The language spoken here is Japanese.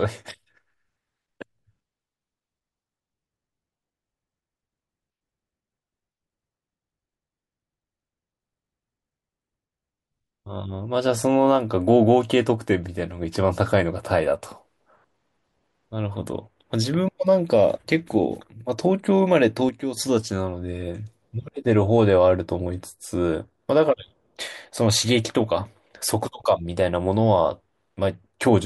れ。あーまあじゃあそのなんか合合計得点みたいなのが一番高いのがタイだと。なるほど。まあ自分もなんか結構、まあ、東京生まれ東京育ちなので、慣れてる方ではあると思いつつ、まあだからその刺激とか速度感みたいなものは、まあ享受